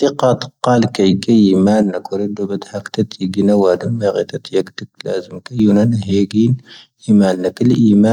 ⴽⴻ ʻⵉ ʻⵉⵎⴰⵏ ⵏⴰⴽⵓ. ʻⴻⵍ ʻⴷoⴱⴰⴷ ⵀⴰⵇⵜⴰⵜⴻ ⵊⵉⵏⴰ ⵡⴰ ʻⴰⴷⴰⵎ ʻⴰⵇⵜⴰⵜⴻ. ʻⵢⴰⴽⵜⴰⵜⴻ ʻⴳⵍⴰⵣⵎ ⵇⴻⵢⵓⵏⴰⵏ ⵀⴰⵇⴻⴻⵏ. ʻⵉⵎⴰⵏ ⵏⴰⴽⵓ ʻⵉⵍ ʻⵉⵎⴰⵏ. ʻⴷⵉ